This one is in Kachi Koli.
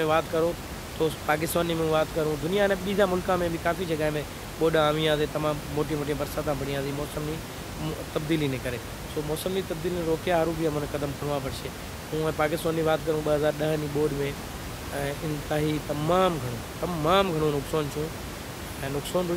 ائیں تمام گھنڑو نقصان تھیوں